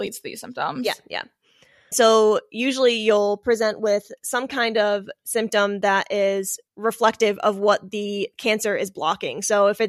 leads to these symptoms. Yeah, yeah. So usually you'll present with some kind of symptom that is reflective of what the cancer is blocking. So if